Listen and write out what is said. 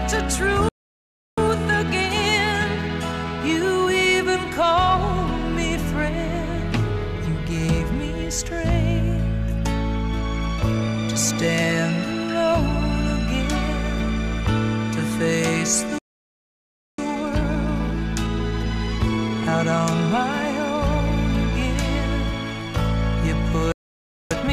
to stand alone again, to face the world out on my own again. You put